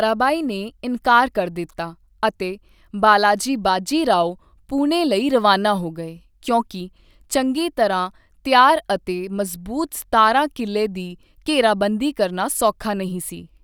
ਤਾਰਾਬਾਈ ਨੇ ਇਨਕਾਰ ਕਰ ਦਿੱਤਾ ਅਤੇ ਬਾਲਾਜੀ ਬਾਜੀ ਰਾਓ ਪੁਣੇ ਲਈ ਰਵਾਨਾ ਹੋ ਗਏ ਕਿਉਂਕਿ ਚੰਗੀ ਤਰ੍ਹਾਂ ਤਿਆਰ ਅਤੇ ਮਜ਼ਬੂਤ ਸਤਾਰਾ ਕਿਲ੍ਹੇ ਦੀ ਘੇਰਾਬੰਦੀ ਕਰਨਾ ਸੌਖਾ ਨਹੀਂ ਸੀ।